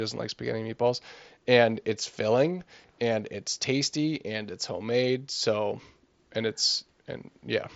doesn't like spaghetti meatballs? And it's filling, and it's tasty, and it's homemade. So, and it's and yeah.